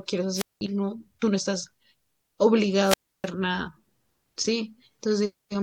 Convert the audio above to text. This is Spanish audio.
quieres y no, tú no estás obligado hacer nada, ¿sí? Entonces,